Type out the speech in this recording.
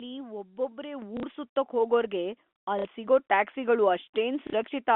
ಒಬ್ಬೊಬ್ರೇ ಊರ್‌ ಸುತ್ತೋಕ್‌ ಹೋಗೋರ್ಗೆ ಅಲ್ಲ್‌ ಸಿಗೋ ಟ್ಯಾಕ್ಸಿಗಳು ಅಷ್ಟೇನ್ ಸುರಕ್ಷಿತ